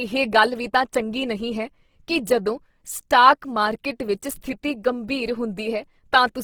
ਇਹ ਗੱਲ ਵੀ ਤਾਂ ਚੰਗੀ ਨਹੀਂ ਹੈ ਕੀ ਜਦੋਂ ਸਟਾਕ ਮਾਰਕੀਟ ਵਿੱਚ ਸਥਿਤੀ ਗੰਭੀਰ ਹੁੰਦੀ ਹੈ ਤਾਂ